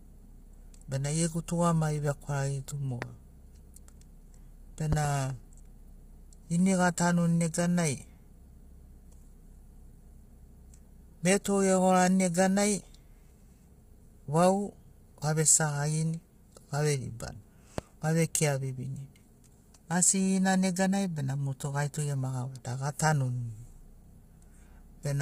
bena gegu tugamagi vekwaragi tu moga bena ini gatanuni neganai meto egorani neganai vau avesagagini averibani avekea vivini asigina neganai bena motu gaitu gema gatanu mogo